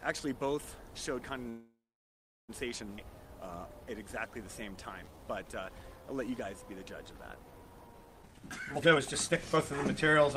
actually both showed condensation uh, at exactly the same time. But uh, I'll let you guys be the judge of that. What we'll do is just stick both of the materials